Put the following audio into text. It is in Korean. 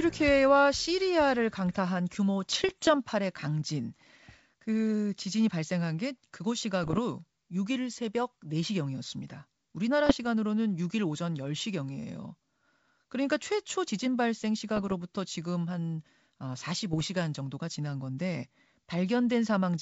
튀르키예와 시리아를 강타한 규모 7.8의 강진. 그 지진이 발생한 게 그곳 시각으로 6일 새벽 4시경이었습니다. 우리나라 시간으로는 6일 오전 10시경이에요. 그러니까 최초 지진 발생 시각으로부터 지금 한 45시간 아, 정도가 지난 건데 발견된 사망자는